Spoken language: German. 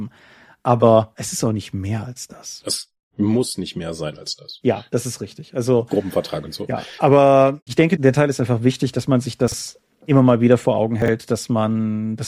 Aber es ist auch nicht mehr als das. das muss nicht mehr sein als das. Ja, das ist richtig. Also Gruppenvertrag und so. Ja, aber ich denke, der Teil ist einfach wichtig, dass man sich das immer mal wieder vor Augen hält, dass man, dass